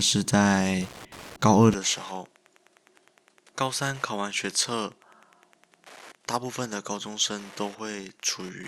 是在高二的时候。高三考完学测，大部分的高中生都会处于